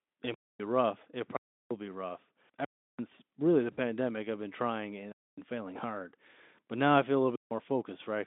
it rough. It probably will be rough. Ever since really the pandemic, I've been trying and been failing hard. But now I feel a little more focused, right?